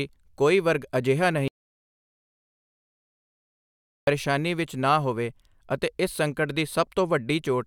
ਕੋਈ ਵਰਗ ਅਜਿਹਾ ਨਹੀਂ ਪਰੇਸ਼ਾਨੀ ਵਿੱਚ ਨਾ ਹੋਵੇ ਅਤੇ ਇਸ ਸੰਕਟ ਦੀ ਸਭ ਤੋਂ ਵੱਡੀ ਚੋਟ,